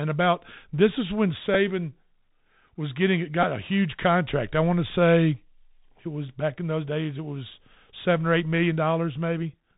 and about this is when Saban was getting got a huge contract. I want to say it was back in those days. It was seven or eight million dollars maybe